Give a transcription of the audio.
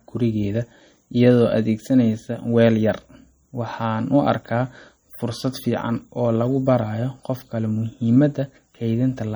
gurigeeda iyadoo adeegsaneysa weel yar, waxaan u arkaa fursad fiican oo lagu barayo qof kale muhiimadda kaydinta